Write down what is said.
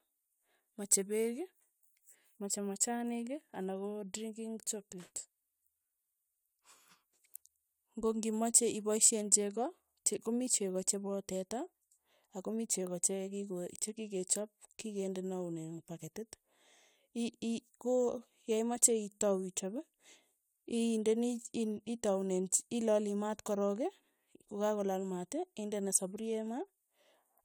amche peek, mache machanik anan ko drinking chokolet, ng'o kimanye ipaishen cheko, che komi cheko chepa teta, ako mii cheko chekipoe chekikechop, kikendonoun in paketit, i- i koyaimache itau ichop, indeni, itaune ch, ilali maat korok. kokakolal maat indene sapurie ma,